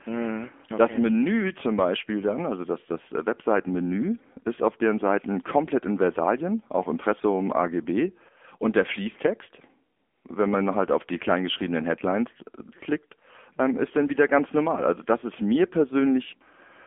Mhm. Okay. Das Menü zum Beispiel dann, also das, das Webseitenmenü, ist auf deren Seiten komplett in Versalien, auch Impressum, AGB. Und der Fließtext, wenn man halt auf die kleingeschriebenen Headlines klickt, ähm, ist dann wieder ganz normal. Also das ist mir persönlich